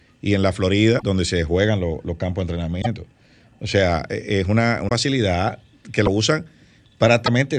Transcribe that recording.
y en la Florida, donde se juegan los campos de entrenamiento. O sea, e, es una, facilidad que usan prácticamente